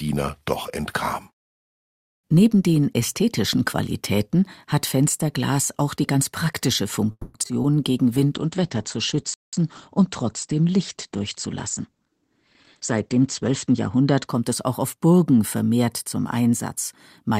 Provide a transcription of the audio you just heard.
doch entkam. Neben den ästhetischen Qualitäten hat Fensterglas auch die ganz praktische Funktion, gegen Wind und Wetter zu schützen und trotzdem Licht durchzulassen. Seit dem 12. Jahrhundert kommt es auch auf Burgen vermehrt zum Einsatz,